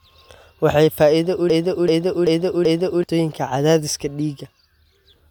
Waxay faa'iido u dhibaatooyinka cadaadiska dhiigga.